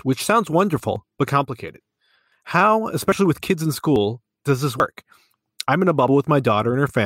which sounds wonderful, but complicated how, especially with kids in school, does this work? I'm in a bubble with my daughter and her